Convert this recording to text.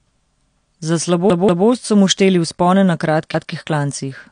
Za slabost so mu šteli vzpone na kratkih klancih.